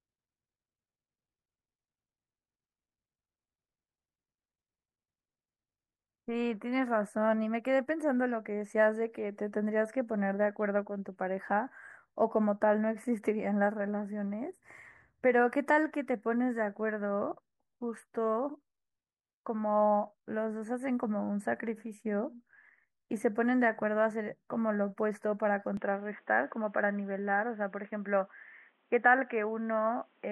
Sí, tienes razón. Y me quedé pensando lo que decías de que te tendrías que poner de acuerdo con tu pareja o como tal no existirían las relaciones. Pero ¿qué tal que te pones de acuerdo justo como los dos hacen como un sacrificio y se ponen de acuerdo a hacer como lo opuesto para contrarrestar, como para nivelar? O sea, por ejemplo, ¿qué tal que uno,